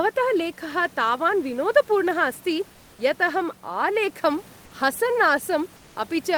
भवतः लेखः तावान् विनोदपूर्णः आसीत् यत् अहम् आलेखं हसन् आसम्, अपि च